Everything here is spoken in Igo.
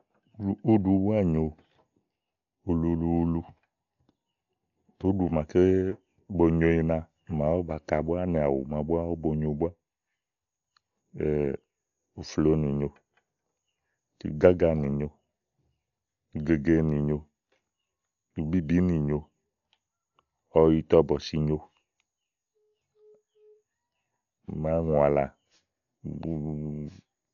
úúɖu búá nyòo ulu luulu. úɖù màa búá bu nyo ína búá nì áwù bua màa ówó bòo nyobúá. ù flòonì nyòo, ki gáganì nyòo, uge genì nyòo, kíbíbìínì nyòò, ɔyitɔbɔ̀sì inyo màa ŋùàtã,